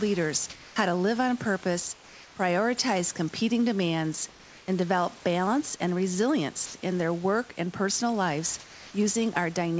leaders how to live on purpose, prioritize competing demands, and develop balance and resilience in their work and personal lives using our